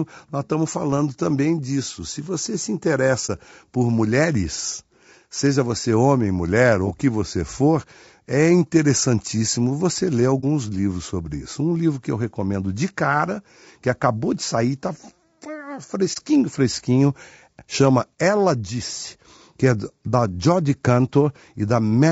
nós estamos falando também disso. Se você se interessa por mulheres, seja você homem, mulher ou o que você for, é interessantíssimo você ler alguns livros sobre isso. Um livro que eu recomendo de cara, que acabou de sair, está fresquinho, fresquinho, chama Ela Disse que é da Jodi Cantor e da Megan